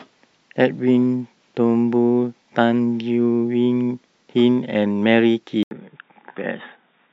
Edwin Thumboo Tan Leo Wee Hin and Mary king Klass